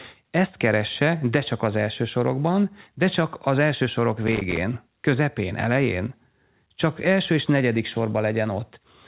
ezt keresse, de csak az első sorokban, de csak az első sorok végén, közepén, elején. Csak első és negyedik sorba legyen ott.